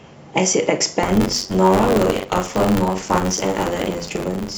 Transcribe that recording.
as it expands Nora will it offer more funds and other instruments